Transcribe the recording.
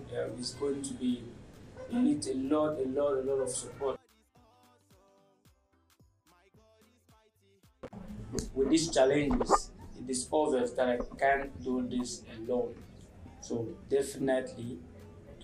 uh, is going to be we need a lot, a lot, a lot of support. with these challenges, it is obvious that I can't do this alone. So definitely